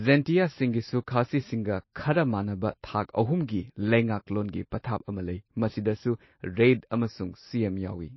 ꯖꯦꯟꯇꯤꯌꯥꯁꯤꯡꯒꯤꯁꯨ ꯈꯥꯁꯤꯁꯤꯡꯒ ꯈꯔ ꯃꯥꯟꯅꯕ ꯊꯥꯛ ꯑꯍꯨꯝꯒꯤ ꯂꯩꯉꯥꯛꯂꯣꯟꯒꯤ ꯄꯊꯥꯞ ꯑꯃ ꯂꯩ, ꯃꯁꯤꯗꯁꯨ ꯔꯦꯏꯗ ꯑꯃꯁꯨꯡ ꯁꯤꯑꯦꯝ ꯌꯥꯎꯋꯤ꯫